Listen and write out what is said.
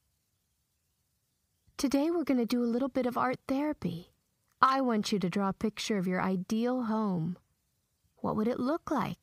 Today we're going to do a little bit of art therapy. I want you to draw a picture of your ideal home. What would it look like?